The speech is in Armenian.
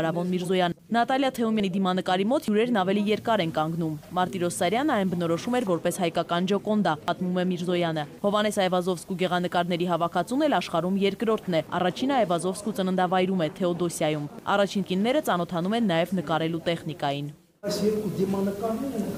Փարավոն Միրզոյանը։ Նատալիա Թեումյանի դիմանկարի մոտ հյուրերն ավելի երկար են կանգնում։ Մարտիրոս Սարյանը այն բնորոշում էր որպես հայկական ջոկոնդա, պատմում է Միրզոյանը։ Հովանես Այվազովսկու գեղանկարների հավաքածուն էլ աշխարհում երկրորդն է։ Առաջինը Այվազովսկու ծննդավայրում է Թեոդոսիայում։ Առաջին տիկինն Ուսանողները ծանոթանում են նաև նկարելու տեխնիկային։ Այս երկու դիմանկարները